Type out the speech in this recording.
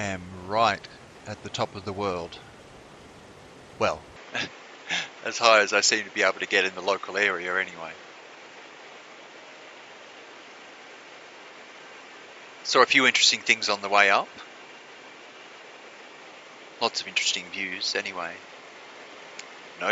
am right at the top of the world. Well, as high as I seem to be able to get in the local area anyway. Saw a few interesting things on the way up. Lots of interesting views, anyway. No